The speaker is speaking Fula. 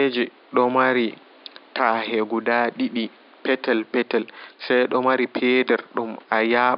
domari tahe guda didi petel petel sai domari peeder dum ayaɓata